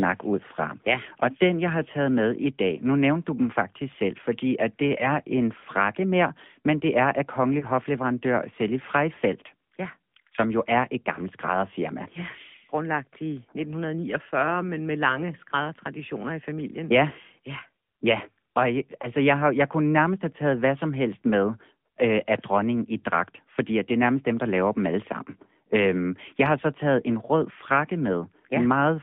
snakke ud fra. Ja. Og den, jeg har taget med i dag, nu nævnte du dem faktisk selv, fordi at det er en frakke mere, men det er af kongelig hofleverandør Sally Freifeldt, ja. som jo er et gammelt skrædderfirma. Ja grundlagt i 1949, men med lange skræddertraditioner i familien. Ja. Ja. Ja, og altså jeg, har, jeg kunne nærmest have taget hvad som helst med øh, af dronningen i dragt, fordi at det er nærmest dem, der laver dem alle sammen. Øhm, jeg har så taget en rød frakke med, ja. en meget